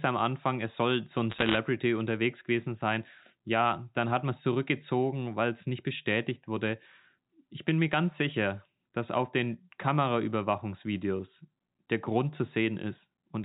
am Anfang, es soll so ein Celebrity unterwegs gewesen sein. Ja, dann hat man es zurückgezogen, weil es nicht bestätigt wurde. Ich bin mir ganz sicher, dass auf den Kameraüberwachungsvideos der Grund zu sehen ist und